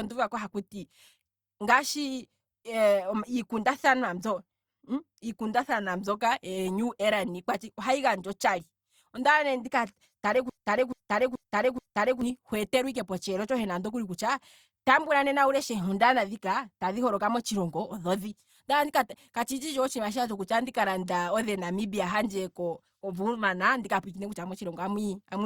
onduuvako hakuti, ngaashi iikunda thanwa mbyo, iikundathanwa mbyoka ee newera niikwatshike ohayi gandjwa otshali, ondaala ne ndika tale kutya ngiini, hweetelwa ike potsheelo tshohe kutya, tambula nena wu leshe eenkundana dhika tadhi holoka motshilongo odho dhi, katshi tshi itshewe otshiima shiya kutya, andika landa o the namibian handje ko woerman ndika pwiikine kutya motshilongo